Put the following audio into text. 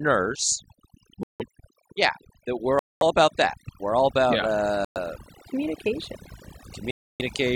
partners, right? Yeah, that we're all about that. We're all about yeah. uh, communication, communication,